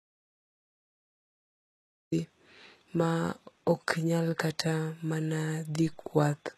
ma ok nyal kata mana dhi kwath